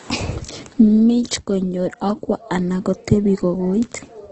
Mich konyoo akwoo anan kotebii kokoit.